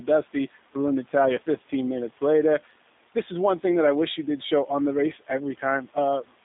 and Dusty, Arun Natalia 15 minutes later. This is one thing that I wish you did show on the race every time. Uh,